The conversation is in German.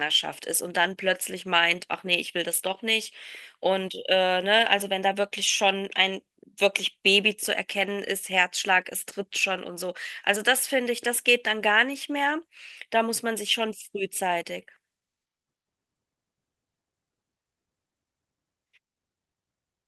Schwangerschaft ist und dann plötzlich meint, ach nee, ich will das doch nicht und äh, ne, also wenn da wirklich schon ein wirklich Baby zu erkennen ist, Herzschlag, es tritt schon und so. Also das finde ich, das geht dann gar nicht mehr. Da muss man sich schon frühzeitig.